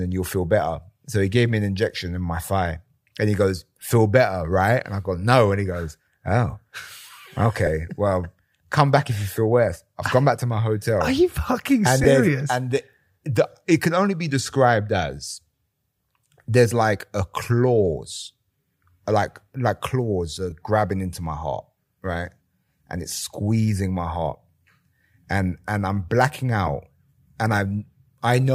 and you'll feel better. So he gave me an injection in my thigh and he goes, feel better, right? And I go, no. And he goes, oh, okay. Well, come back if you feel worse. I've gone back to my hotel. Are you fucking and serious? And the, the, it can only be described as there's like a claws, like like claws are grabbing into my heart, right? And it's squeezing my heart, and and I'm blacking out, and I'm I know